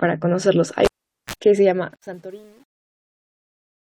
para conocerlos. Hay que se llama Santorini, que